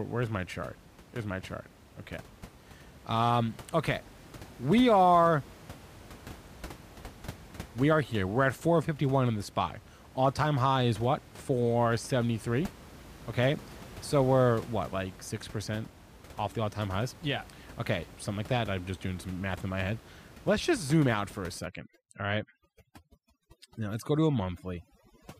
where's my chart? Here's my chart. Okay. Um, okay. We are. We are here. We're at 451 in the SPY. All time high is what? 473. Okay. So we're what, like 6% off the all time highs? Yeah. Okay. Something like that. I'm just doing some math in my head. Let's just zoom out for a second. All right. Now let's go to a monthly